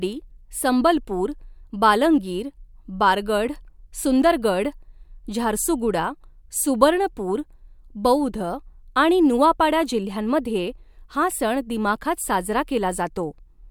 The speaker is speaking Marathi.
संबलपूर, बालंगीर, बारगढ, सुंदरगढ, झारसुगुडा, सुबर्णपूर, बौध आणि नुआपाडा जिल्ह्यांमध्ये हा सण दिमाखात साजरा केला जातो.